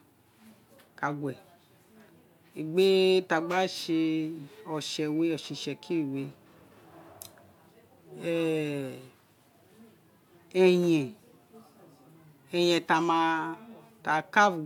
ka gue egbe ti a gba se o se we ose itsekiri we eyen eyen ti a ma carve